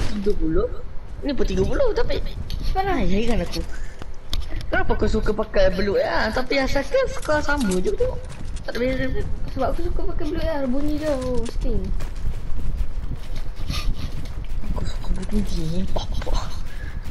Ni pun 30 tapi Mana ayah kan aku Kenapa kau suka pakai blue ya? Ah, tapi asalkan sekolah sama je betul tak ada beza Sebab aku suka pakai blue air lah, Bunyi je oh, sting Aku suka bunyi oh, oh.